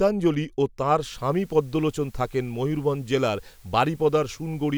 গীতাঞ্জলি ও তাঁর স্বামীপদ্মলোচন থাকেন, ময়ূরভঞ্জ জেলার, বারিপদার, সুনগড়িয়া,